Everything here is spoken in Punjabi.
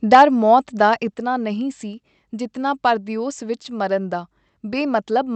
ਡਰ ਮੌਤ ਦਾ ਇਤਨਾ ਨਹੀਂ ਸੀ, ਜਿਤਨਾ ਪਰਦਿਓਸ ਵਿਚ ਮਰਨ ਦਾ, ਬੇਮਤਲਬ